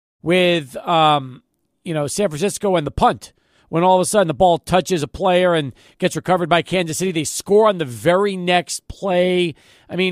with um, you know San Francisco and the punt. When all of a sudden the ball touches a player and gets recovered by Kansas City, they score on the very next play. I mean,